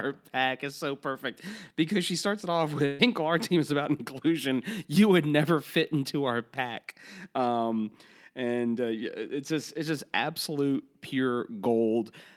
our pack is so perfect because she starts it off with Hinkle, our team is about inclusion. You would never fit into our pack. Um, and uh, it's just it's just absolute pure gold.